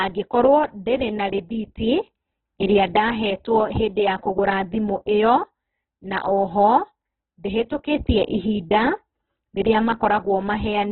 nangĩkorwo ndĩrĩ na rĩthiti ĩrĩa ndahetwo hĩndĩ ya kũgũra thĩmũ ĩyo, na oho, ndĩhetũkĩtie ihinda, rĩrĩa makoragwo maheanĩte,